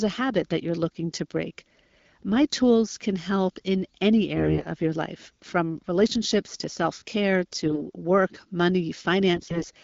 a habit that you're looking to break. My tools can help in any area of your life, from relationships to self care to work, money, finances,